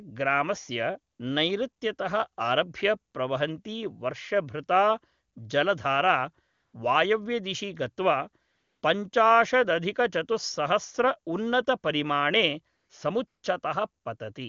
ग्रामस्य नैऋत्यतः आरभ्य प्रवहन्ती वर्षभृता जलधारा वायव्यादिशि गत्वा पञ्चाशताधिकचतुस्सहस्र उन्नतपरिमाणे समुच्चतः पतति